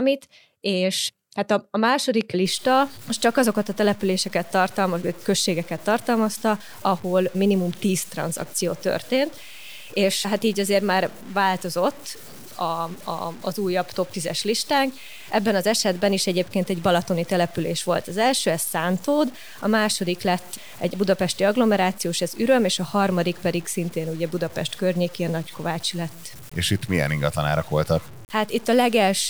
számít, és Hát a, a második lista most csak azokat a településeket tartalmaz, községeket tartalmazta, ahol minimum 10 tranzakció történt, és hát így azért már változott a, a, az újabb top 10-es listánk. Ebben az esetben is egyébként egy balatoni település volt az első, ez Szántód, a második lett egy budapesti agglomerációs, ez Üröm, és a harmadik pedig szintén ugye Budapest környékén Nagykovács lett. És itt milyen ingatlanárak voltak? Hát itt a legelső